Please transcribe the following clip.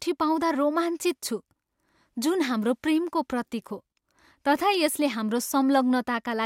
औँठी पाउँदा रोमाञ्चित छु जुन हाम्रो प्रेमको प्रतीक हो तथा यसले हाम्रो सङ्लग्नताका